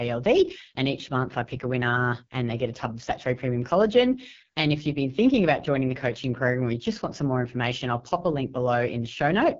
E L D. And each month I pick a winner and they get a tub of Saturée premium collagen. And if you've been thinking about joining the coaching program or you just want some more information, I'll pop a link below in the show notes.